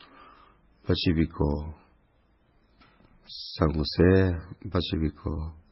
Vachi viko saku see vachi viko